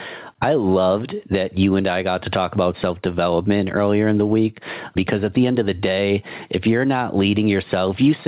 I loved that you and I got to talk about self development earlier in the week because at the end of the day, if you're not leading yourself, you say